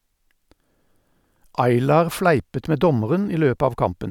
Aylar fleipet med dommeren i løpet av kampen.